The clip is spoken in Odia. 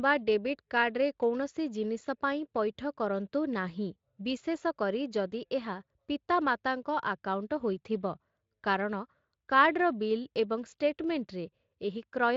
ଡେବିଟ୍ କାର୍ଡ଼ରେ କୌଣସି ଜିନିଷ ପାଇଁ ପଇଠ କରନ୍ତୁ ନାହିଁ, ବିଶେଷ କରି ଯଦି ଏହା ପିତାମାତାଙ୍କ ଆକାଉଣ୍ଟ ହୋଇଥିବ, କାରଣ କାର୍ଡ଼ର ବିଲ୍ ଏବଂ ଷ୍ଟେଟମେଣ୍ଟରେ ଏହି କ୍ରୟର